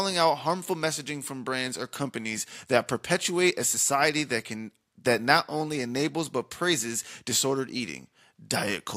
out harmful messaging from brands or companies that perpetuate a society that can that not only enables but praises disordered eating. Diet